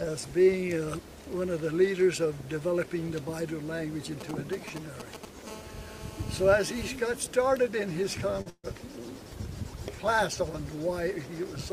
as being uh, one of the leaders of developing the Maidu language into a dictionary. So as he got started in his convert class on why it was so